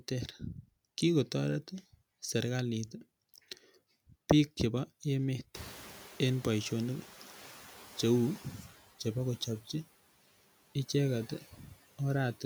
ter. Kikotaret serkalit piik chepo emet eng' poishonik cheu chepa kochopchi icheget oratinwek